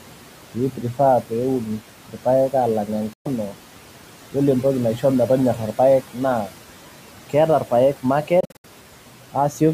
ei prefer pee eun irpaek alang enkano. Yiolo entoki naisho metonyorra ilpaek naa keeta ilpaek market aasioki.